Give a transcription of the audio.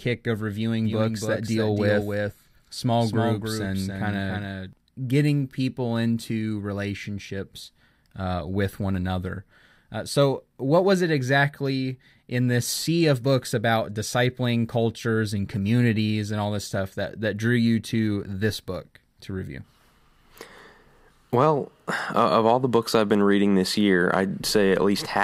kick of reviewing books that deal with small groups and kind of getting people into relationships uh, with one another. Uh, so, what was it exactly in this sea of books about discipling cultures and communities and all this stuff that, that drew you to this book to review? Well, uh, of all the books I've been reading this year, I'd say at least half